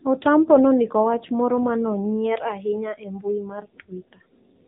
Otampo Nondiko wach moro manonyier ahinya e mbui mar twitter.